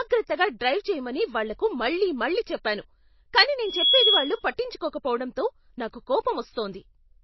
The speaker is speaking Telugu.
జాగ్రత్తగా డ్రైవ్ చేయమని వాళ్ళకు మళ్ళీమళ్ళీ చెప్పాను, కానీ నేను చెప్పేది వాళ్ళు పట్టించుకోకపోవడంతో నాకు కోపమొస్తోంది.